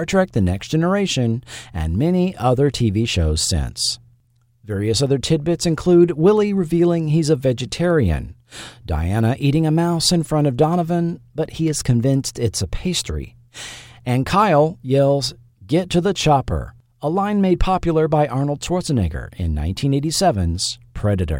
Trek The Next Generation, and many other TV shows since. Various other tidbits include Willie revealing he's a vegetarian, Diana eating a mouse in front of Donovan, but he is convinced it's a pastry, and Kyle yells, Get to the chopper, a line made popular by Arnold Schwarzenegger in 1987's Predator.